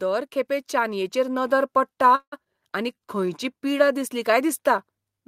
दर खेपे चानयेचेर नदर पडटा, आनी खंयची पिडा दिसली काय दिसता.